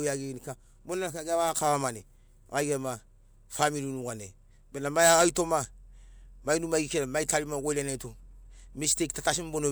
iagirini kika monana kika gevaga kavamani gai gema famili nuganai bena mai toma mai numai gekirani mai tarima goiranai tu misteik ta asi mogo bono